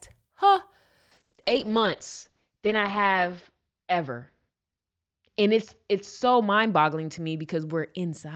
huh eight months than I have ever. And it's it's so mind-boggling to me because we're inside.